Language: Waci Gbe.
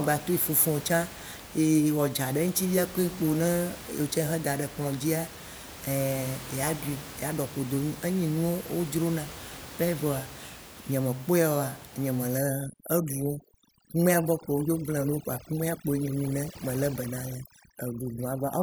gba toe fufu o tsã ye wɔ dza ɖe eŋti via keŋ kpo ne wò tsãe axɔ da ɖe kplɔ̃ dzia, ya ɖui, ya ɖɔ ƒodo, enye nuwo wodzro nam pɛ voa, nye me kpɔɛ oa, nye me le eɖu o. Kumea gbɔ kpo wo dzo gblem ɖo kpoa, kumea kpoe nyi nu yi ne mele be na le ɖuɖu vɔa